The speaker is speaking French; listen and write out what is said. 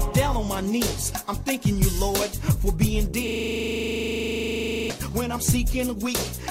my knees. I'm thanking you, Lord, for being dear. when I'm seeking weak,